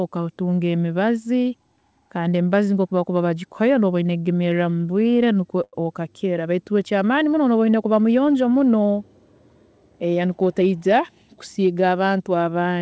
okatunga emibazi, kandi emibazi nkoku bakuba bagikuhaire noba oyine kugimiirra mubwiire nikwe okakira baitu ekyamaani muno noba oyine kuba muyonjo muno nikwe otaija kusiiga abantu abandi